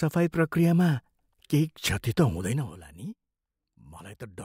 सफाइ प्रक्रियामा केही क्षति त हुँदैन होला नि? मलाई त